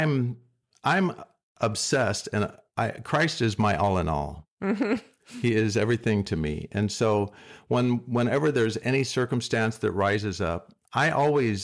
i'm i'm obsessed and i christ is my all in all mm-hmm. he is everything to me and so when whenever there's any circumstance that rises up i always